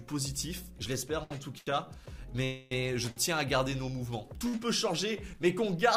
positif, je l'espère en tout cas, mais je tiens à garder nos mouvements. Tout peut changer, mais qu'on garde